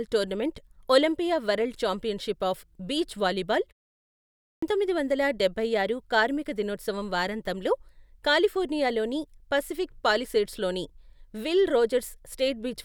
tournament Olympia world championship of beach volleyball, పంతొమ్మిది వందల డబ్బై ఆరు కార్మిక దినోత్సవం వారాంతంలో, కాలిఫోర్నియాలోని పసిఫిక్ పాలిసేడ్స్లోని విల్ రోజర్స్ స్టేట్ బీచ్